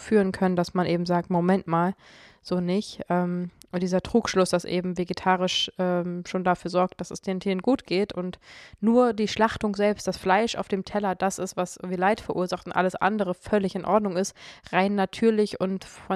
führen können, dass man eben sagt, Moment mal, so nicht. Ähm, und dieser Trugschluss, dass eben vegetarisch ähm, schon dafür sorgt, dass es den Tieren gut geht und nur die Schlachtung selbst, das Fleisch auf dem Teller, das ist, was wir Leid verursacht und alles andere völlig in Ordnung ist, rein natürlich und von